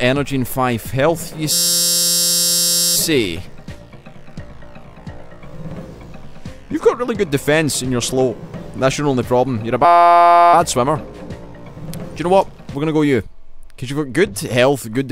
energy and five health, you see. You've got really good defense and you're slow. That's your only problem. You're a bad swimmer. Do you know what? We're gonna go you. Because you've got good health, good